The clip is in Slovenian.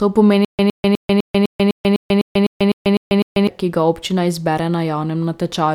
To pomeni, ki ga občina izbere na javnem natečaju.